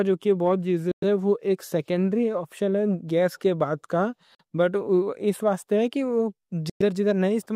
بہت استعمال ہے، وہ ایک سیکنڈری آپشن ہے گیس کے بعد۔ اس واسطے جیدر جیدر نہیں استعمال